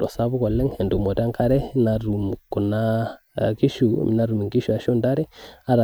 sapuk entumoto enkare netum inkishu arashu ntare atan